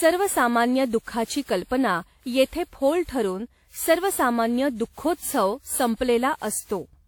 सर्वसामान्य दुःखाची कल्पना येथे फोल ठरून सर्वसामान्य दुःखोत्सव संपलेला असतो.